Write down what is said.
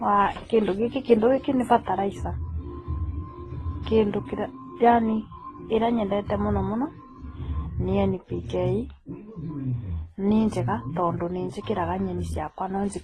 wa kĩndũ gĩkĩ, kĩndũ gĩkĩ nĩ bataraica, kĩndũ kĩrĩa yani ĩrĩa nyendete mũno nĩ NPK, nĩ njega tondũ nĩ njĩkĩraga nyeni ciakwa, no